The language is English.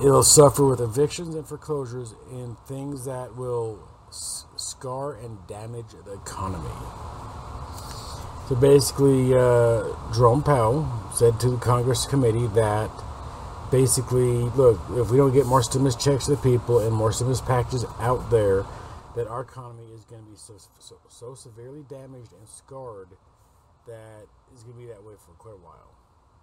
It'll suffer with evictions and foreclosures and things that will scar and damage the economy. So basically, uh, Jerome Powell said to the Congress committee that basically, look, if we don't get more stimulus checks to the people and more stimulus packages out there, that our economy is going to be so, so, so severely damaged and scarred that it's going to be that way for quite a while.